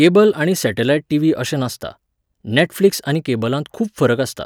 Cable आनी satellite TV अशें नासता. नॅटफ्लिक्स आनी केबलांत खूब फरक आसता.